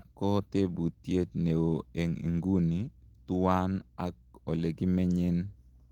ko teputiet neo en iguni tuwang ak elekimenyen